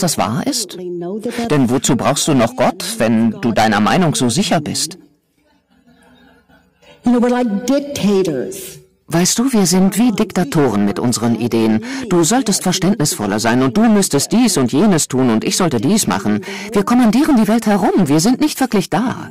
das wahr ist? Denn wozu brauchst du noch Gott, wenn du deiner Meinung so sicher bist? You know, we're like dictators. Weißt du, wir sind wie Diktatoren mit unseren Ideen. Du solltest verständnisvoller sein und du müsstest dies und jenes tun und ich sollte dies machen. Wir kommandieren die Welt herum, wir sind nicht wirklich da.